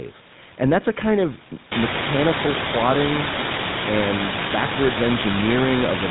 save. And that's a kind of mechanical plotting and backwards engineering of